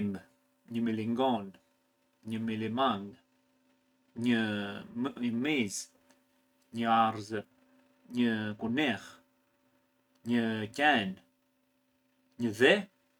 një milingonë, një milimangë, një një mizë, një arëzë, një kunill, një qen, një dhi,